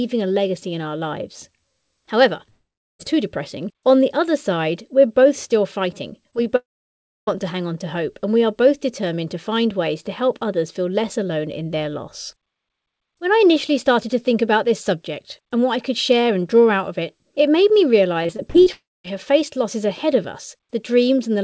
leaving a legacy in our lives. However, too depressing, on the other side, we're both still fighting. We both want to hang on to hope, and we are both determined to find ways to help others feel less alone in their loss. When I initially started to think about this subject and what I could share and draw out of it, it made me realise that Peter have faced losses ahead of us, the dreams and the